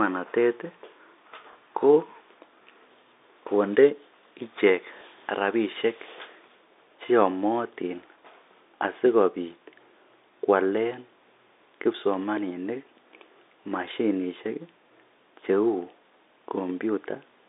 muswoknotet ko konde ichek rabishek cheyomotin asikobit kwalen kipsomaninik mashinishek cheu kompyuta